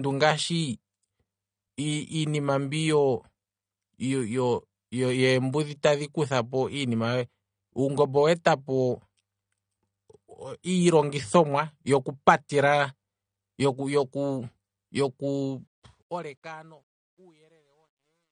ngaashi, iinima mbi yo- yo- yembudhi tadhi kuthapo iinima yohe, uungomba oweetapo iilongithomwa yoku patela, yoku yoku yoku oleka ano uuyelele wohe